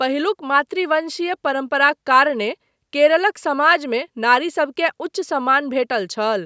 पहिलुक मातृवंशीय परम्पराक कारणेँ केरलक समाजमे नारी सबकेँ उच्च सम्मान भेटल छल।